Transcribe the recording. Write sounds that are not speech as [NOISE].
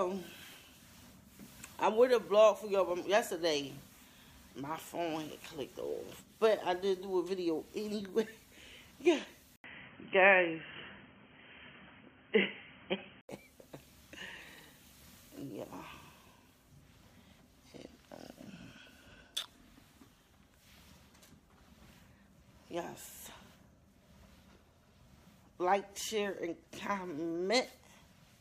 I would have vlogged for y'all yesterday. My phone had clicked off. But I did do a video anyway. [LAUGHS] yeah. Guys. [LAUGHS] yeah. Um, yes like, share, and comment